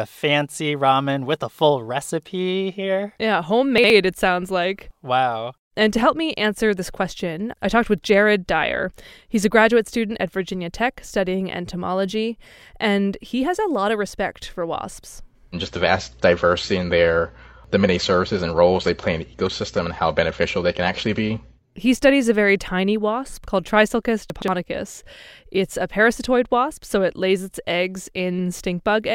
a fancy ramen with a full recipe here. Yeah, homemade it sounds like. Wow. And to help me answer this question, I talked with Jared Dyer. He's a graduate student at Virginia Tech studying entomology, and he has a lot of respect for wasps. And just the vast diversity in there, the many services and roles they play in the ecosystem and how beneficial they can actually be. He studies a very tiny wasp called Trissolcus japonicus. It's a parasitoid wasp, so it lays its eggs in stink bug